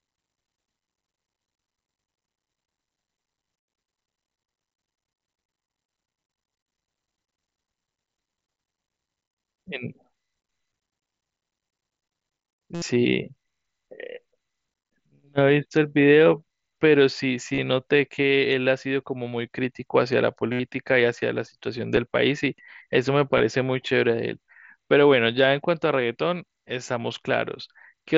En- Sí, no he visto el video, pero sí, sí noté que él ha sido como muy crítico hacia la política y hacia la situación del país y eso me parece muy chévere de él. Pero bueno, ya en cuanto a reggaetón, estamos claros. ¿Qué